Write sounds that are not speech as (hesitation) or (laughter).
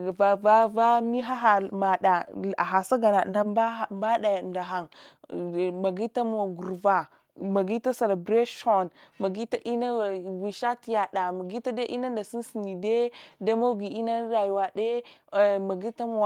navayanaɗa, ahad sagan guda (hesitation) mogurawa gurva, magita celebration magito